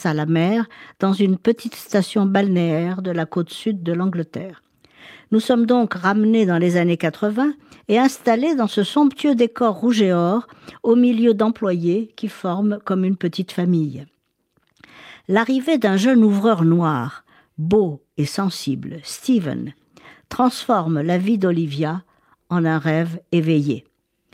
à la mer dans une petite station balnéaire de la côte sud de l'Angleterre. Nous sommes donc ramenés dans les années 80 et installés dans ce somptueux décor rouge et or au milieu d'employés qui forment comme une petite famille. L'arrivée d'un jeune ouvreur noir, beau et sensible, Stephen, transforme la vie d'Olivia en un rêve éveillé.